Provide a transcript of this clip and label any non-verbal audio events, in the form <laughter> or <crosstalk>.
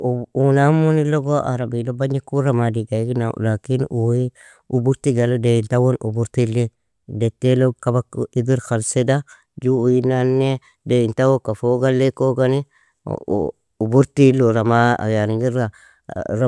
gon, una imuni logo arabilo bagni ku ramadiga igina, <hesitation> lakin uui uburtiga il, deen tawal uburti lei, detee lo kabak idir khalseda, ju uinane deein tawoka foga le kogani uburtilo, ramaa <hesitation> yan ingira